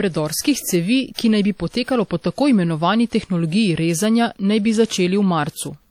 predorskih cevi, ki naj bi potekalo po tako imenovani tehnologiji rezanja, naj bi začeli v marcu.